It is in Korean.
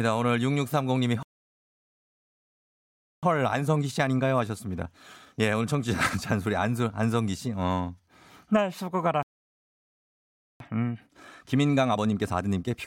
오늘 6630님이 헐, 안성기 씨 아닌가요? 하셨습니다. 예, 오늘 청취자 잔소리 안수, 안성기 씨. 어. 날 쏘고 가라. 음. 김인강 아버님께서 아드님께